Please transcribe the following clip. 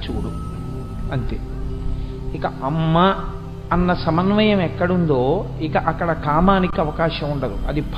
చూడు అంతే ఇక అమ్మ అన్న సమన్వయం ఎక్కడుందో ఇక అక్కడ కామానికి అవకాశం ఉండదు అది